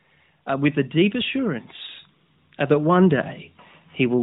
uh, with the deep assurance uh, that one day he will